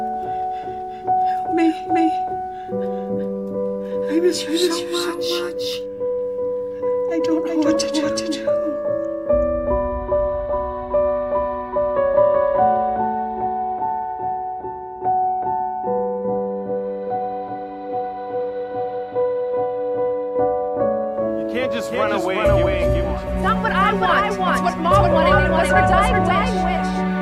Help me. I miss you so much. I don't know what to do. You can't just run away and get what you want. It's not what I want. It's what Mom wanted, and it was her dying wish.